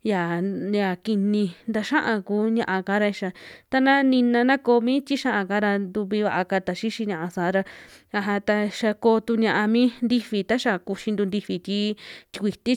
ya, ya kini taxia kuu ña'aka ra xia, tana nina na koo mi tixia'ka ra ntuvi vaa kata xixi ñia'a saa ra, aja ta xia koo tu ña'a mi ntifi taxia kuxintu ntifi ti tikuiti